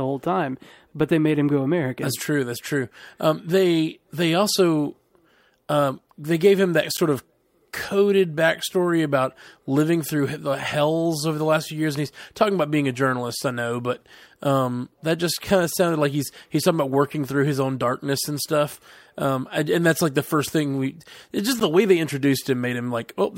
whole time, but they made him go American. That's true. That's true. Um, they they also um, they gave him that sort of coded backstory about living through the hells over the last few years, and he's talking about being a journalist. I know, but um, that just kind of sounded like he's he's talking about working through his own darkness and stuff. Um, and that's like the first thing we. It's just the way they introduced him made him like, oh,